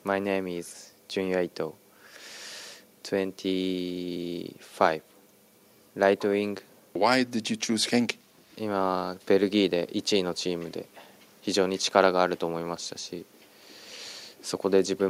My name is Junya Ito, 25, right wing. Why did you choose Henk? 今、ベルギーで1位のチームで非常に力があると思いましたし、そこで自分